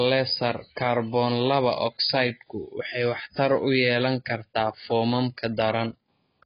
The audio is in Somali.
laser kaarboon laba ogsaydhku waxay waxtar u yeelan kartaa foomamka daran.